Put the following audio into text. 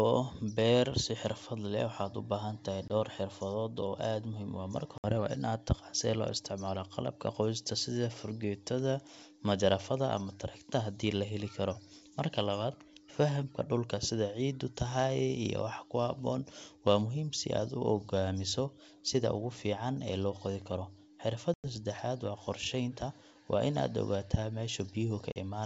beer si xirfad leh, waxaad u baahan tahay dhowr xirfadood oo aad muhiim u ah. Marka hore, waa in aad taqaan sida loo isticmaalo qalabka qodista sida fargeetada, majarafadda ama tractor haddii la heli karo. Marka labaad, fahamka dhulka — sida ciiddu tahay iyo waxa ku habboon — waa muhiim si aad u go'aamiso sida ugu fiican ee loo qodi karo. Xirfadda saddexaad waa qorsheynta; waa in aad ogaataa meesha biyuhu ka